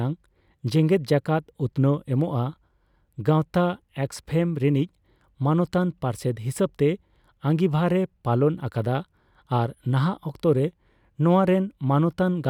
ᱡᱮᱜᱮᱫᱡᱟᱠᱟᱛ ᱩᱛᱱᱟᱹᱣ ᱮᱢᱚᱜᱟᱜ ᱜᱟᱶᱛᱟ ᱟᱠᱥᱚᱯᱷᱮᱢ ᱨᱮᱱᱤᱡ ᱢᱟᱱᱚᱛᱟᱱ ᱯᱟᱨᱥᱮᱫ ᱦᱤᱥᱟᱹᱵᱛᱮ ᱟᱸᱜᱤᱵᱷᱟᱨ ᱮ ᱯᱟᱞᱚᱱ ᱟᱠᱟᱫᱟ ᱟᱨ ᱱᱟᱦᱟᱜ ᱚᱠᱛᱚᱨᱮ ᱱᱚᱣᱟ ᱨᱮᱱ ᱢᱟᱱᱚᱛᱟᱱ